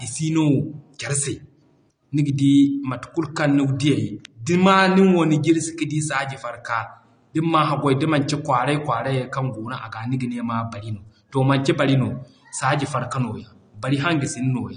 i siino care se. Niga di mate kulu kaŋ ni diyey nin wo ni jirsi ka di Saaji farka, din man haggoy, da manci kwaaray kwaarayey kaŋ goono aga niga ne maa Bari no. To manci Bari no, Saaji farka no, Bari hangasino nooya.